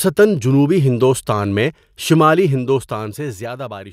اوسطا جنوبی ہندوستان میں شمالی ہندوستان سے زیادہ بارشیں